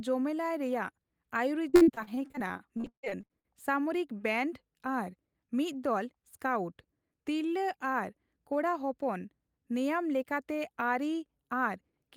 ᱡᱚᱢᱮᱞᱟᱭ ᱨᱮᱭᱟᱜ ᱟᱭᱩᱨᱤᱡ ᱮ ᱛᱟᱦᱮᱸᱠᱟᱱᱟ ᱢᱤᱫᱴᱮᱱ ᱥᱟᱢᱚᱨᱤᱠ ᱵᱮᱱᱰ ᱟᱨ ᱢᱤᱫ ᱫᱚᱞ ᱥᱠᱟᱣᱴ; ᱛᱤᱨᱞᱟᱹ ᱟᱨ ᱠᱚᱲᱟᱦᱚᱯᱚᱱ ᱱᱮᱭᱟᱢᱞᱮᱠᱟᱛᱮ, ᱟᱹᱨᱤ ᱟᱨ